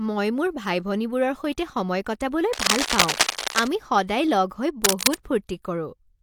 মই মোৰ ভাই ভনীবোৰৰ সৈতে সময় কটাবলৈ ভাল পাওঁ। আমি সদায় লগ হৈ বহুত ফূৰ্তি কৰোঁ।